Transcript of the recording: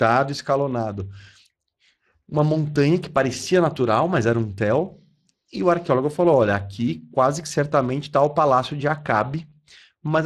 escalonado. Uma montanha que parecia natural, mas era um tel. E o arqueólogo falou: olha, aqui quase que certamente está o palácio de Acabe, mas